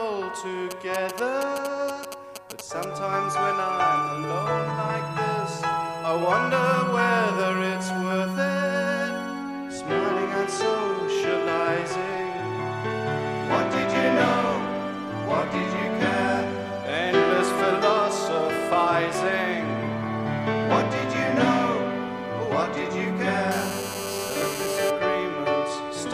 together. But sometimes when I'm alone like this, I wonder.